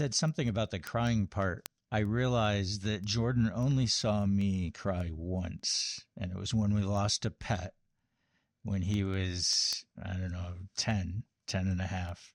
said something about the crying part. I realized that Jordan only saw me cry once, and it was when we lost a pet when he was, I don't know, 10, 10 and a half.